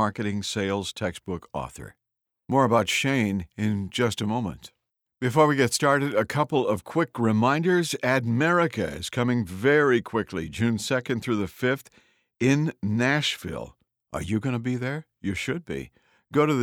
marketing sales textbook author. More about Shane in just a moment. Before we get started, a couple of quick reminders. Admerica is coming very quickly, June 2nd through the 5th in Nashville. Are you going to be there? You should be. Go to the